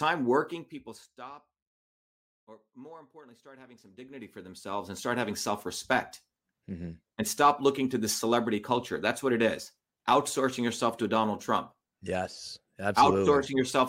time working people stop, or more importantly, start having some dignity for themselves and start having self respect mm-hmm. and stop looking to this celebrity culture. That's what it is outsourcing yourself to Donald Trump. Yes, absolutely. Outsourcing yourself